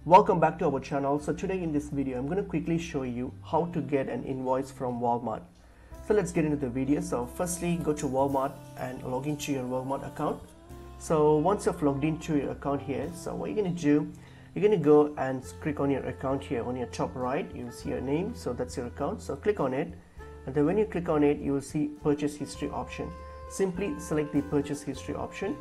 welcome back to our channel. So today in this video, I'm going to quickly show you how to get an invoice from Walmart. So let's get into the video. So firstly, go to Walmart and log into your Walmart account. So once you've logged into your account here, so what you're going to do, you're going to go and click on your account here on your top right. You'll see your name. So that's your account. So click on it. And then when you click on it, you will see purchase history option. Simply select the purchase history option